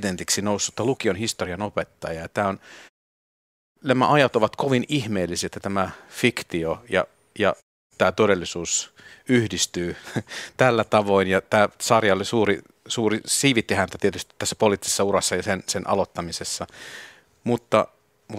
presidentiksi noussutta lukion historian opettajaa. Tämä on, nämä ajat ovat kovin ihmeellisiä, että tämä fiktio ja, ja tämä todellisuus yhdistyy tällä tavoin, ja tämä sarja oli suuri, suuri siivitti häntä tietysti tässä poliittisessa urassa ja sen, sen aloittamisessa. Mutta